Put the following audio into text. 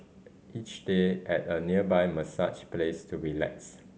each day at a nearby massage place to relax